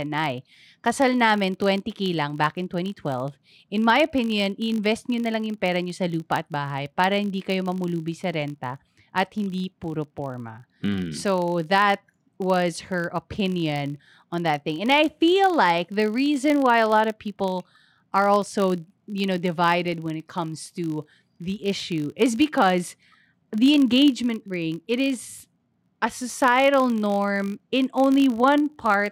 sanay. Kasal namin, 20k lang back in 2012. In my opinion, i-invest nyo na lang yung pera nyo sa lupa at bahay para hindi kayo mamulubi sa renta at hindi puro porma. Mm. So that was her opinion on that thing. And I feel like the reason why a lot of people are also, you know, divided when it comes to the issue is because the engagement ring, it is a societal norm in only one part